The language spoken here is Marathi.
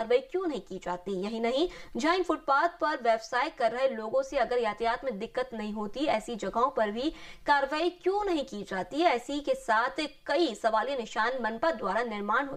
कार्रवाई क्यों नहीं की जाती यही नहीं जहां इन फुटपाथ पर व्यवसाय कर रहे लोगों से अगर यातायात में दिक्कत नहीं होती ऐसी जगहों पर भी कार्रवाई क्यों नहीं की जाती है ऐसी के साथ कई सवालिया निशान मनपा द्वारा निर्माण